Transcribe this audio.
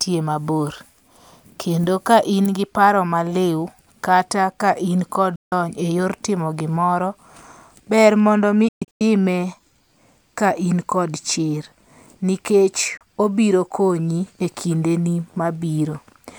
nitie mabor, kendo ka in gi paro maliu kata ka in kod lony e yor timo gimoro, ber mondi mi itime ka in kod chir, nikech obiro konyi e kindeni mabiro,